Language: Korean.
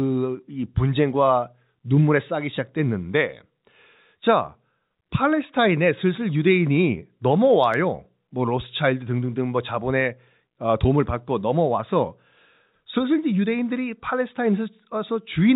그 이 분쟁과 눈물의 싹이 시작됐는데 자 팔레스타인에 슬슬 유대인이 넘어와요 뭐 로스차일드 등등등 뭐 자본의 어, 도움을 받고 넘어와서 슬슬 이제 유대인들이 팔레스타인에서 주인